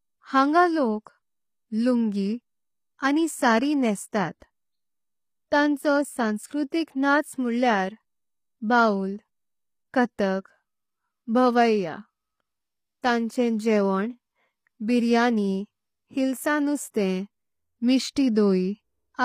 हंगा लोक लुंगी आनी साड़ी नेस्तत तांचो संस्कृतिक। नाच म्हल्ल्यार बाऊल, कथक, भावैया तांचे। जेवण बिर्याणी, हिल्सा नुस्ते, मिठाई दोई